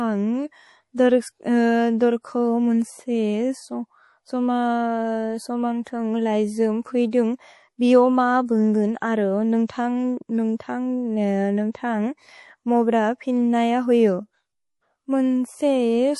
थन्ग् दोर्को मुन्से सोमोन्ग्थन्ग् लैजुम् प्विदुन्ग् बिओम बुन्गुन् अरो न्न्ग् थन्ग् मोब्र पिन् नय हुयो। मुन्से